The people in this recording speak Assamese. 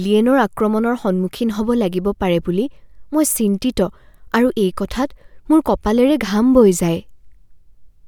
এলিয়েনৰ আক্ৰমণৰ সন্মুখীন হ'ব লাগিব পাৰে বুলি মই চিন্তিত আৰু এই কথাত মোৰ কপালেৰে ঘাম বৈ যায়।